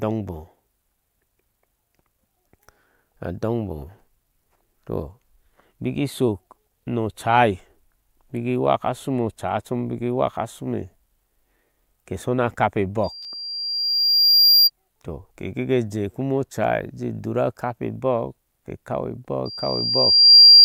adongfoo adonŋboo biki shok ni ocai baki waka ashume ni ocai cum bakin waka ashume ke shona akape e bɔɔk toh ke kike jee kumo ocai kejee dura akpape ebɔɔk ke kau ebɔɔk kau ebɔɔyɔ